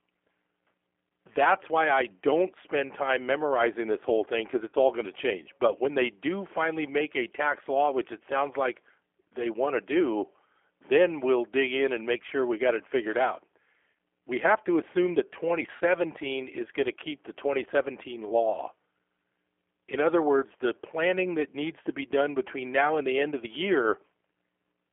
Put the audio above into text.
that's why I don't spend time memorizing this whole thing because it's all going to change. But when they do finally make a tax law, which it sounds like they want to do, then we'll dig in and make sure we got it figured out. We have to assume that 2017 is going to keep the 2017 law. In other words, the planning that needs to be done between now and the end of the year,